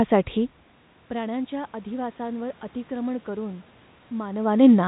स्वार्थासाठी प्राण्यांच्या अधिवासांवर अतिक्रमण करून मानवाने नाश